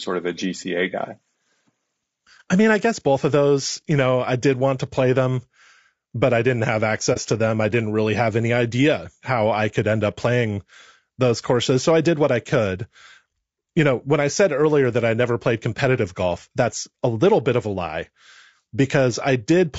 sort of a gca guy i mean i guess both of those you know i did want to play them but i didn't have access to them i didn't really have any idea how i could end up playing those courses so i did what i could you know when i said earlier that i never played competitive golf that's a little bit of a lie because I did